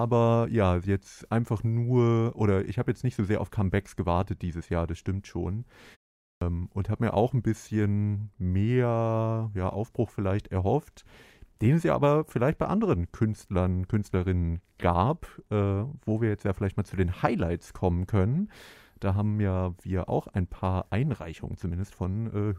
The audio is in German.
Aber ja, jetzt einfach nur, oder ich habe jetzt nicht so sehr auf Comebacks gewartet dieses Jahr, das stimmt schon. Ähm, und habe mir auch ein bisschen mehr ja, Aufbruch vielleicht erhofft, den es ja aber vielleicht bei anderen Künstlern, Künstlerinnen gab, äh, wo wir jetzt ja vielleicht mal zu den Highlights kommen können. Da haben ja wir auch ein paar Einreichungen zumindest von äh,